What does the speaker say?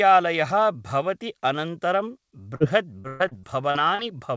वैद्यालयः भवति अनन्तरं बृहद् बृहद् भवनानि